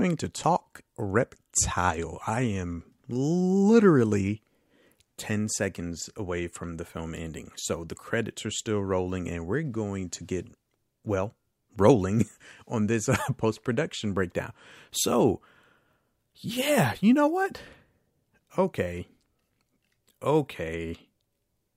to talk Reptile. I am literally 10 seconds away from the film ending. So the credits are still rolling, and we're going to get, well, rolling on this uh, post production breakdown. So, yeah, you know what? Okay. Okay.